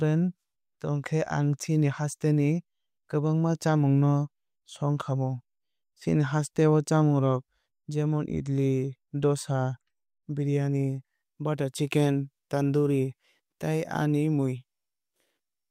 tongkhe ang chini haste ni kwbangma chamungno songkhamu. Chini haste o chamung rok jemon idli dosa biriyani butter chicken tondoori tei aa ni mui.